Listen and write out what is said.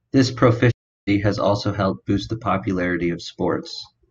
This proficiency has also helped boost the popularity of sports.